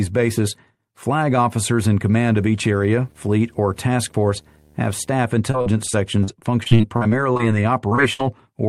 basis, flag officers in command of each area, fleet, or task force have staff intelligence sections functioning primarily in the operational